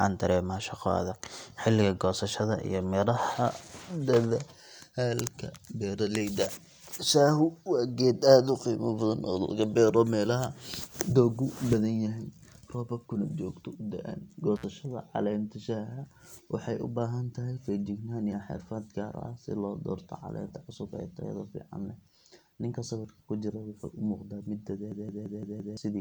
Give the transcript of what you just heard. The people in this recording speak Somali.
dareemaa shaqo adag, xilliga goosashada iyo midhaha dadaalka beeraleyda. Shaahu waa geed aad u qiimo badan oo laga beero meelaha dooggu badan yahay, roobabkuna joogto u da’aan. Goosashada caleenta shaaha waxay u baahan tahay feejignaan iyo xirfad gaar ah si loo doorto caleenta cusub ee tayada fiican leh. Ninka sawirka ku jira wuxuu u muuqdaa mid dadaal sidii